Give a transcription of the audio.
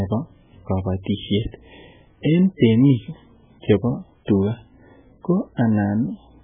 bo kabatisiet en temik chebo tuka ko anan